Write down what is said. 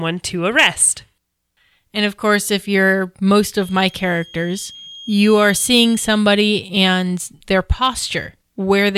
to arrest. And of course, if you're most of my characters, you are seeing somebody and their posture, where they